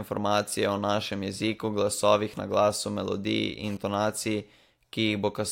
informacije o našem jeziku, glasovih, naglasu, melodiji, intonaciji, ki jih bo